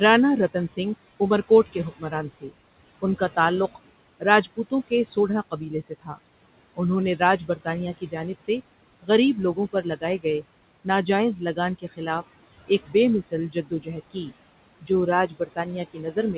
رانارتن سنگھ عمرکوٹ کے حکمران تھے اُن کا تعلق راجپوتوں کے سوڈھا قبیلے سے تھا انہوں نےراج برطانیہ کی جانب سےغریب لوگوں پرلگائےگئےناجائز لگان کے خلاف ایک بےمثل جدوجہد کی جوراج برطانیہ کی نظرمیں